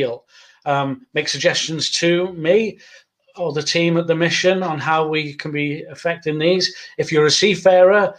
um, make suggestions to me or the team at the mission on how we can be affecting these. If you're a seafarer,